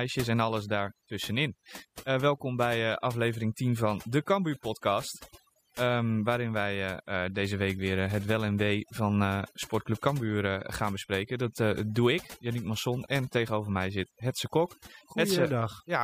meisjes en alles daartussenin. Uh, welkom bij eh, aflevering 10 van de Cambuur Podcast. Ehm, waarin wij deze week weer het wel en wee van Sportclub Cambuur gaan bespreken. Dat doe ik, Yannick Masson. En tegenover mij zit Hetse Kok. Goedendag. ja,